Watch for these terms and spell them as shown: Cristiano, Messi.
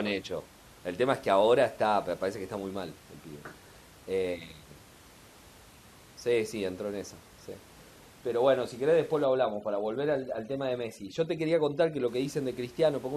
hecho. El tema es que ahora está, parece que está muy mal el pibe. Eh, sí, sí, entró en esa, sí. Pero bueno, si querés después lo hablamos para volver al, al tema de Messi. Yo te quería contar que lo que dicen de Cristiano, porque